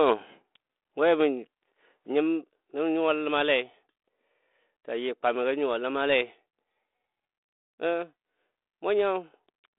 we mə nyim nu nyuwa ləma le ta yi kwamigən nyuwa ləma lei mɔ nyo